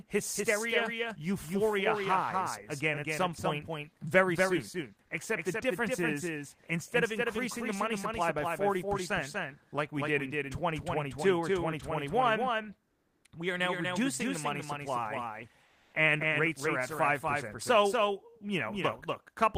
hysteria, euphoria highs again at some point very soon. Except the difference is instead of increasing the money supply by 40%, like we did in 2022 or 2021, we are now reducing the money supply and rates are at 5%. So, you know, look, a couple